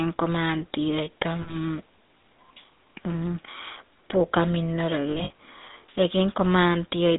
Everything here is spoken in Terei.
nkomma aunty oito buka minnoroge, ege nkomma aunty